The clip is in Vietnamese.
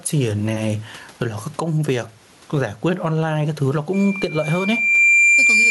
triển này rồi là các công việc giải quyết online các thứ nó cũng tiện lợi hơn ấy Thế tôi nghĩ